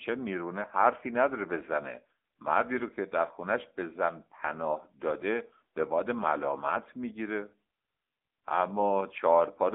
میرونه حرفی نداره بزنه مردی رو که در خونش به زن پناه داده به باد ملامت میگیره اما چهار پا رو